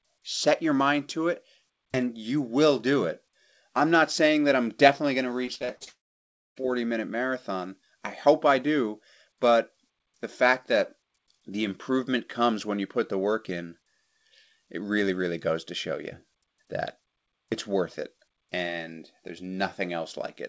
set your mind to it and you will do it. I'm not saying that I'm definitely going to reach that two 40 minute marathon. I hope I do. But the fact that the improvement comes when you put the work in, it really, really goes to show you that it's worth it and there's nothing else like it.